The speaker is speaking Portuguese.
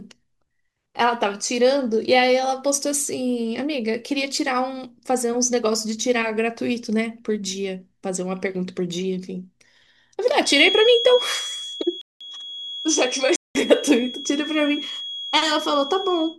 ela tava tirando e aí ela postou assim: "Amiga, queria tirar um fazer uns negócios de tirar gratuito, né, por dia, fazer uma pergunta por dia, enfim". Eu falei: "Ah, tirei pra mim então, já que vai ser gratuito, tira pra mim". Ela falou, tá bom.